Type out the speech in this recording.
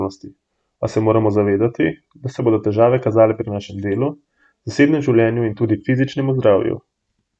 pozornosti, a se moramo zavedati, da se bodo težave kazale pri našem delu, zasebnem življenju in tudi fizičnemu zdravju.